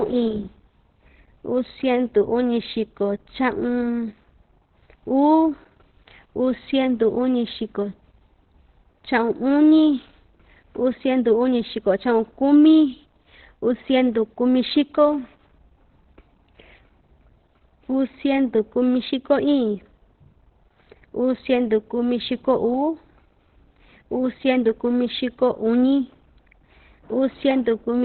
iin, uu siendu uñixiko cha'un uu, uu siendu uñixiko cha'un uñi, uu siendu uñixiko cha'un kumi, uu siendu kumixiko, uu siendu kumixiko iin, uu siendu kumixiko uu, uu siendu kumixiko uñi, uu siendu